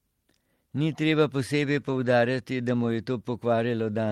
Ni treba posebej poudarjati, da mu je to pokvarilo